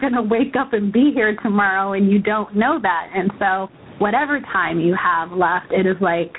going to wake up and be here tomorrow, and you don't know that. And so, whatever time you have left, it is like,